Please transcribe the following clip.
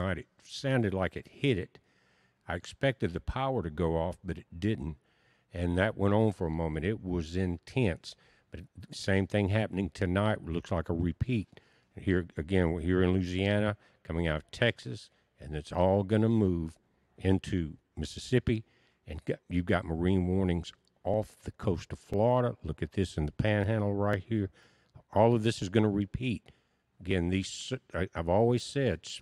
night, it sounded like it hit it. I expected the power to go off, but it didn't. And that went on for a moment. It was intense. But same thing happening tonight it looks like a repeat. Here again, we're here in Louisiana, coming out of Texas, and it's all going to move into Mississippi. And you've got marine warnings off the coast of Florida. Look at this in the panhandle right here all of this is going to repeat. Again, these I, have always said